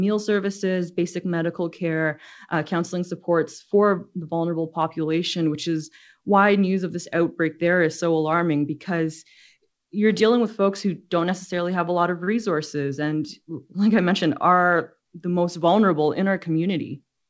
meal services, basic medical care, uh, counseling supports for the vulnerable population, which is why news of this outbreak there is so alarming because you're dealing with folks who don't necessarily have a lot of resources and, like I mentioned, are the most vulnerable in our community.